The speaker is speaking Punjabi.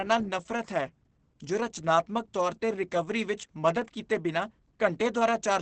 ਨਾਲ ਨਫ਼ਰਤ ਹੈ ਜੋ ਰਚਨਾਤਮਕ ਤੌਰ 'ਤੇ ਰਿਕਵਰੀ ਵਿੱਚ ਮਦਦ ਕੀਤੇ ਬਿਨਾਂ ਘੰਟੇ ਦੁਆਰਾ ਚਾਰਜ